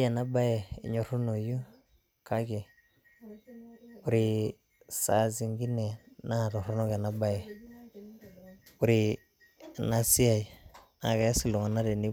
ena bae , enyorunoyu kake ore saa zingine naa torono ena bae .Ore ena siai naa keas iltunganak tenepuo